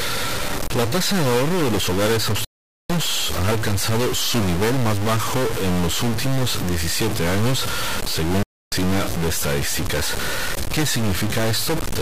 La tasa de ahorro de los hogares australianos ha alcanzado su nivel más bajo en los últimos 17 años, según Oficina de Estadísticas. ¿Qué significa esto? Te